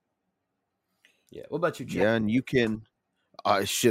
Yeah. What about you, Jim? Yeah, and you can. Uh, shit, I